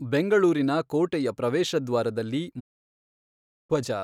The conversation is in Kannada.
ಬೆಂಗಳೂರಿನ ಕೋಟೆಯ ಪ್ರವೇಶದ್ವಾರದಲ್ಲಿ ಧ್ವಜ.